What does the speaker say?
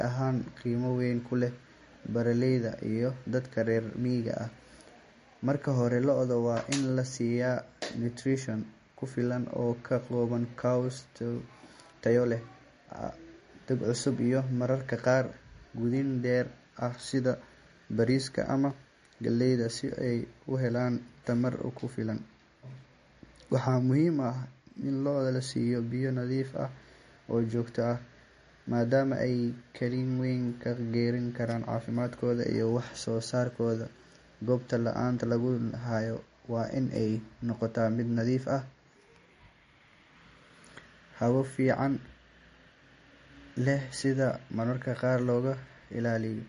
ahaanba qiimo weyn ku leh beeralayda iyo dadka reer miyiga. Marka hore, lo’da waa in la siiyo nutrition ku filan oo ka kooban caws tayo leh, doog cusub, iyo mararka qaar quudin dheeri ah sida bariiska ama galleyda si ay u helaan tamar ku filan. Waxaa muhiim ah in lo’da la siiyo biyo nadiif ah oo joogto ah maadaama ay kaalin weyn ka ciyaaraan caafimaadkooda iyo wax soo saarkooda. Goobta lo’da lagu hayo waa in ay noqotaa mid nadiif ah, hawo fiican leh, isla markaana looga ilaalin